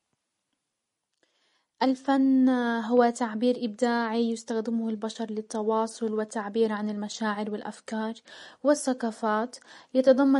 الفن هو تعبير ابداعي يستخدمه البشر للتواصل والتعبير عن المشاعر والافكار والسقافات. يتضمن